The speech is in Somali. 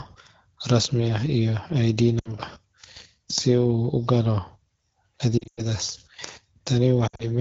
rasmi ah iyo ID number si uu u galo adeegyadaas. Tani waxay